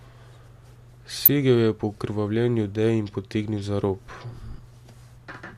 Segel je po okrvavljeni odeji in potegnil za rob.